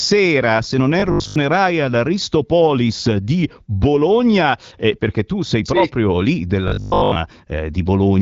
sera, se non erro, suonerai all'Aristopolis di Bologna eh, perché tu sei sì. proprio lì della zona eh, di Bologna